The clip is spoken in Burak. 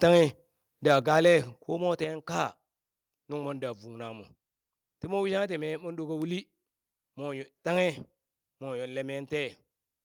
tanghe da gale mo ten kaa nuŋmo da vuŋ namo timon wi shangha ti mee mon ɗot ka uli mo yo tanghe mo yolle meen te